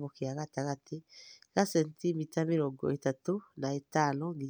kĩa gatagatĩ ga centimita mĩrongo ĩtatu na ĩtano nginya